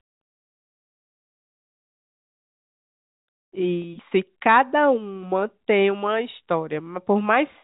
E se cada uma tem uma história, ma- por mais